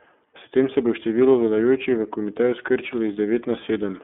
S tem se bo število vladajočih v komiteju skrčilo iz devet na sedem.